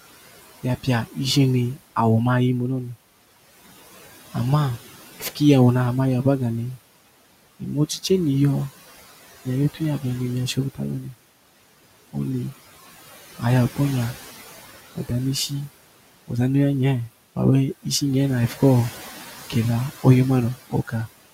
ya pia ishini owo ma yimu loni ama ifu iyawu nana ma yeba gani ny mo jije miya yotu hin ya bia niye ya shobita loni oni oya yawu kponya odanu ishi. oza no ya ishi nye bawe ishinye oya ifu ko kela oyomani oka